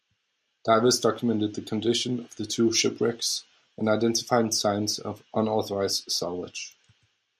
Divers documented the condition of the two shipwrecks, and identified signs of unauthorised salvage.